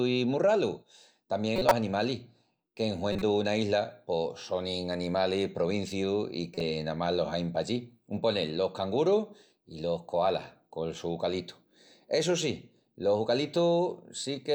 i mu ralu. Tamién los animalis, que en huendu una isla, pos sonin animalis provincius i que namás los ain pallí: un ponel, los cangurus i los koalas col su ucalitu. Essu sí, los ucalitus sí que